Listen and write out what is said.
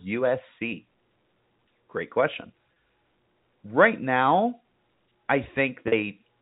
USC? Great question. Right now, I think they